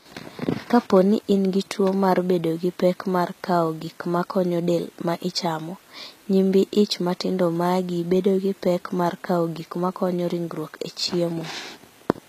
Kapo ni in gi tuwo mar bedo gi pek mar kawo gik ma konyo del ma ichamo, Nyimbi ich matindo magi bedo gi pek mar kawo gik ma konyo ringruok e chiemo .